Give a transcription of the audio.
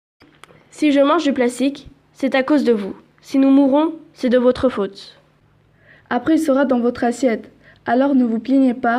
Si je mange du plastique, c'est à cause de vous. Si nous mourons, c'est de votre faute. Après, il sera dans votre assiette. Alors ne vous plaignez pas